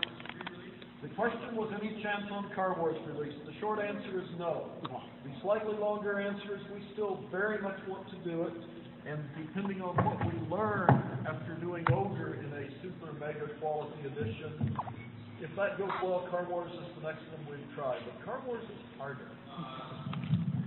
release The question was any chance on Car Wars release. The short answer is no. Oh. The slightly longer answer is we still very much want to do it. And depending on what we learn after doing Ogre in a super mega quality edition, if that goes well, Car Wars is the next one we try. But Car Wars is harder.